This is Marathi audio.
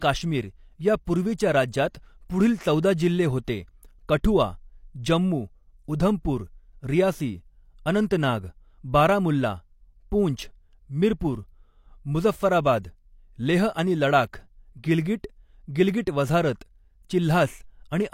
काश्मीर या पूर्वीच्या राज्यात पुढील चौदा जिल्ले होते कठुआ, जम्मु, उधमपूर, रियासी, अनंतनाग, बारामुल्ला, पुंछ, मिरपूर, मुझफ्फराबाद, लेह आनि लडाख, गिलगिट, गिलगिट वझारत, चिल्हास आणि